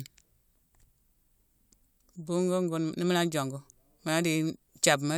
Bungone gune nimula joncgu, mula déye-nthiabma